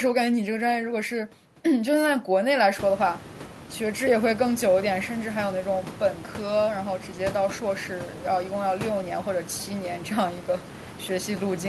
实，我感觉你这个专业，如果是 就算在国内来说的话，学制也会更久一点，甚至还有那种本科，然后直接到硕士，要一共要六年或者七年这样一个 学习路径